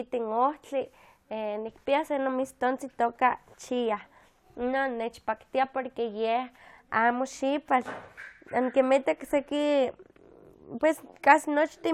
ohtli. Nikpia se nomistontzin itooka chía. Inon nechpaktia porque yeh amo xipal. Onikinmitak seki, pues kasi nochtin